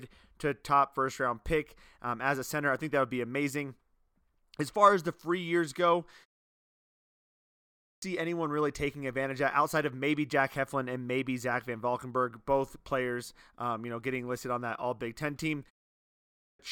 to top first round pick um, as a center. I think that would be amazing. As far as the free years go, foresee anyone really taking advantage of outside of maybe Jack Heflin and maybe Zach Van Valkenburg, both players, um, you know, getting listed on that All Big Ten team.